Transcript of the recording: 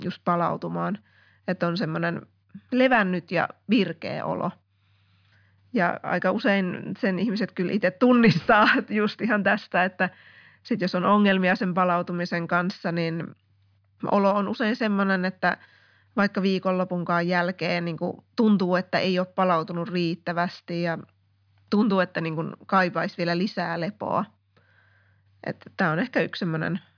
just palautumaan. Että on semmoinen levännyt ja virkeä olo. Ja aika usein sen ihmiset kyllä itse tunnistaa just ihan tästä, että sitten jos on ongelmia sen palautumisen kanssa, niin olo on usein semmoinen, että vaikka viikonlopunkaan jälkeen niin kuin tuntuu, että ei ole palautunut riittävästi ja tuntuu, että niin kuin kaipaisi vielä lisää lepoa – että tämä on ehkä yksi semmoinen